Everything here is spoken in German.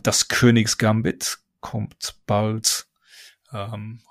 das Königsgambit, kommt bald ähm,